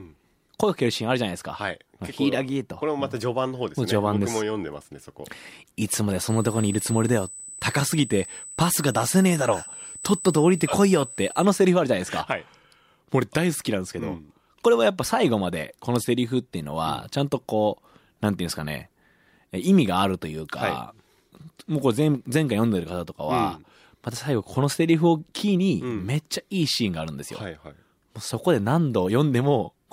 声かけるシーンあるじゃないですか。はい柊とこれもまた序盤の方ですね序盤です僕も読んでますねそこいつまでそのとこにいるつもりだよ高すぎてパスが出せねえだろとっとと降りてこいよってあのセリフあるじゃないですか、はい、俺大好きなんですけど、うん、これはやっぱ最後までこのセリフっていうのはちゃんとこうなんていうんですかね意味があるというか、はい、もうこれ前前回読んでる方とかは、うんまた最後このセリフをキーにめっちゃいいシーンがあるんですよ、うんはいはい、もうそこで何度読んでも